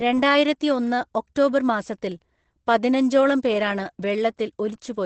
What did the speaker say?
രണ്ടായിരത്തി ഒന്ന് ഒക്ടോബർ മാസത്തിൽ പതിനഞ്ചോളം പേരാണ് വെള്ളത്തിൽ ഒലിച്ചുപോയത്.